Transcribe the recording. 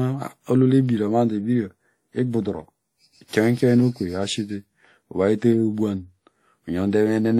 nu ikionkion okwey unyode ubuan uyonde inwi enene